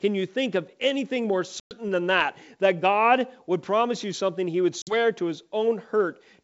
Can you think of anything more certain than that? That God would promise you something he would swear to his own hurt